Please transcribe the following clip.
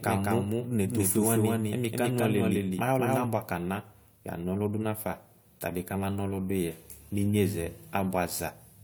mɛkamʋ nɛtufue wani mɛ mikawʋ alɛli mayɔlʋna abʋakana yana ɔlʋ donafa atobi kamana ɔlʋ dʋyɛ mɛnyezɛ abʋoza.